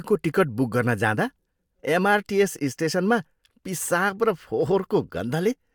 ticket book गर्न जाँदा MRTS स्टेसनमा पिसाब र फोहोरको गन्धले